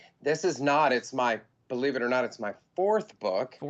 This is not. It's my believe it or not, it's my fourth book.